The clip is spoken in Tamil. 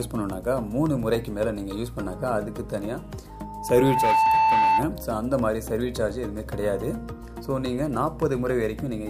யூஸ் பண்ணோன்னாக்கா மூணு முறைக்கு மேலே நீங்கள் யூஸ் பண்ணாக்கா அதுக்கு தனியாக சர்வீஸ் சார்ஜ் கட் பண்ணுவாங்க ஸோ அந்த மாதிரி சர்வீஸ் சார்ஜ் எதுவுமே கிடையாது ஸோ நீங்கள் நாற்பது முறை வரைக்கும் நீங்கள்